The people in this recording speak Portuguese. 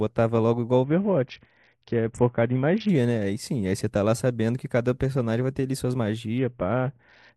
Botava logo igual Overwatch, que é focado em magia, né? Aí sim, aí você tá lá sabendo que cada personagem vai ter ali suas magias, pá.